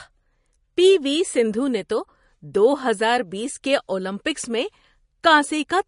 پی V Sindhu نے تو دو ہزار بیس کے اولمپکس میں کانسی کا